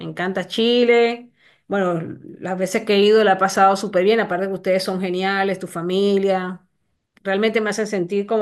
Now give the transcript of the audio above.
me encanta Chile. Bueno, las veces que he ido la he pasado súper bien, aparte que ustedes son geniales, tu familia, realmente me hace sentir como